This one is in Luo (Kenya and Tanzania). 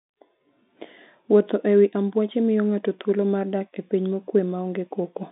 Wuotho e wi ambuoche miyo ng'ato thuolo mar dak e piny mokuwe maonge koko.